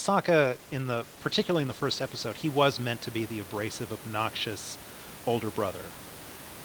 Sokka in the particularly in the first episode, he was meant to be the abrasive, obnoxious older brother.